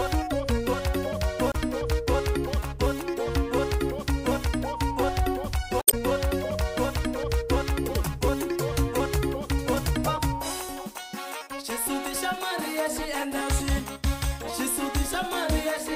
ya xi endla swi xisuti xa mali ya xi